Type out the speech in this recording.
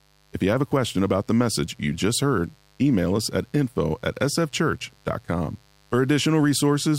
If you have a question about the message you just heard, email us at info at sfchurch.com. For additional resources